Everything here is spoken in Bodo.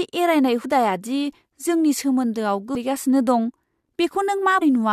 एरायनाय हुदाया दि जोंनि सोमोन्दोआव गोहोम खोख्लैगासिनो दं, बेखौ नों माब्रै